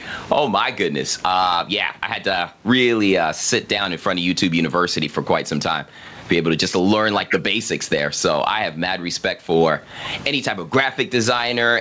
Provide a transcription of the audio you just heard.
oh my goodness. Uh, yeah, I had to really uh, sit down in front of YouTube University for quite some time, be able to just learn like the basics there. So I have mad respect for any type of graphic designer,